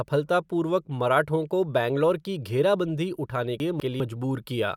सफलतापूर्वक मराठों को बैंगलोर की घेराबंदी उठाने के लिए मजबूर किया।